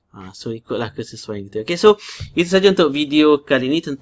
Ha, so ikutlah kesesuaian kita. Okay, so itu saja untuk video kali ini tentang